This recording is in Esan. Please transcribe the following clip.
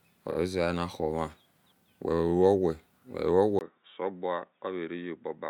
oaze anahuma wewoe wewoe osele bua orariyobo